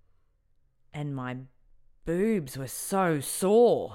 And my boobs were so sore.